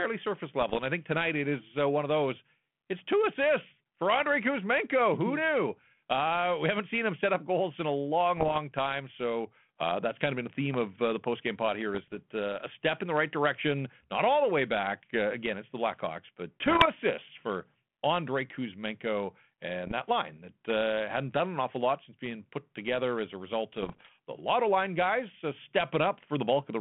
fairly surface level. And I think tonight it is uh, one of those. It's two assists for Andrei Kuzmenko. Who knew? Uh, we haven't seen him set up goals in a long, long time. So uh, that's kind of been a theme of uh, the postgame pod here is that uh, a step in the right direction, not all the way back. Uh, again, it's the Blackhawks, but two assists for Andrei Kuzmenko and that line that uh, hadn't done an awful lot since being put together as a result of the lotto line guys uh, stepping up for the bulk of the